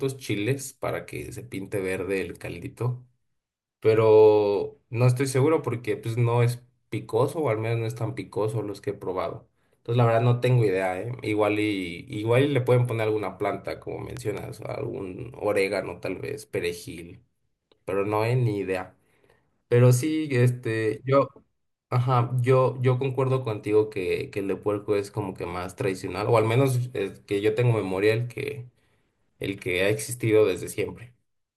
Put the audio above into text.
chiles para que se pinte verde el caldito, pero no estoy seguro porque pues no es picoso o al menos no es tan picoso los que he probado. Entonces la verdad no tengo idea, ¿eh? Igual y, igual y le pueden poner alguna planta, como mencionas, algún orégano tal vez, perejil, pero no, he ni idea. Pero sí, este, yo, ajá, yo, yo concuerdo contigo que, que el de puerco es como que más tradicional, o al menos eh, que yo tengo memoria el que, el que ha existido desde siempre.